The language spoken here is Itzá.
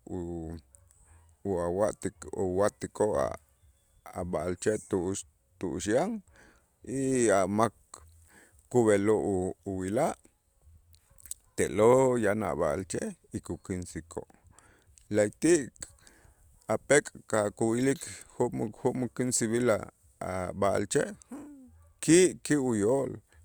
o o wa- watiko watikoo' a' b'a'alche' tu'ux tu'ux yan y a' mak kub'eloo' u- uwilaj te'lo' yan a' b'a'alche' y kukinsikoo' la'ayti' a' pek' ka' kuyilik jo'mok jo'mok kinsib'il a' b'a'alche' ki' ki' uyool